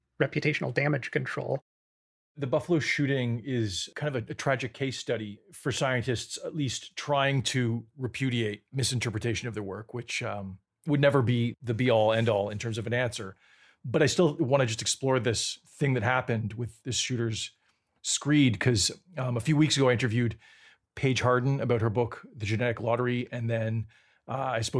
reputational damage control. The Buffalo shooting is kind of a, a, tragic case study for scientists, at least trying to repudiate misinterpretation of their work, which um, would never be the be all end all in terms of an answer. But I still want to just explore this thing that happened with this shooter's screed, because um, a few weeks ago I interviewed Paige Harden about her book, The Genetic Lottery, and then uh, I spoke